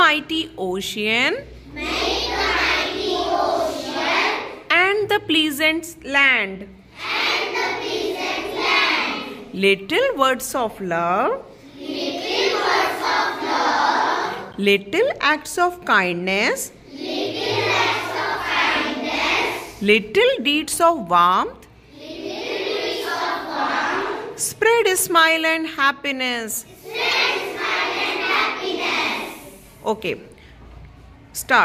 mighty ocean the pleasant land. And the pleasant land. Little words of love. Little words of love. Little acts of kindness. Little acts of kindness. Little deeds of warmth. Spread a smile and happiness. Spread smile and happiness. Okay. Start.